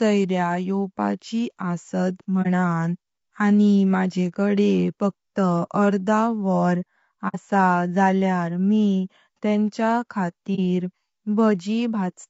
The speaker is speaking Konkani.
सैर्यां योवपाची आसात मानां। आनी माझेकडें फक्त आर्द वोरांत आसां जत्यार मी तेंच्या खातीर भाजीं